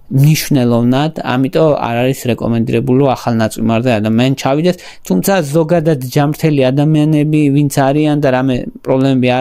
ნიშნelonat, ამიტომ არ არის რეკომენდებული ახალ ნაწვიმარზე ადამიან ჩავიდეს, თუმცა ზოგადად ჯამრთელი ადამიანები, ვინც არიან და რამე პრობლემები არ